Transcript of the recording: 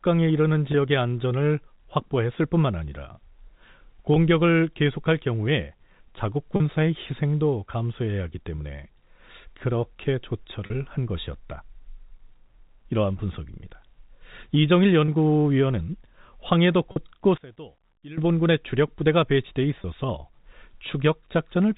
이르는 지역의 안전을 확보했을 뿐만 아니라 공격을 계속할 경우에 자국 군사의 희생도 감수해야 하기 때문에 그렇게 조처를 한 것이었다. 이러한 분석입니다. 이정일 연구위원은 황해도 곳곳에도 일본군의 주력 부대가 배치돼 있어서 추격 작전을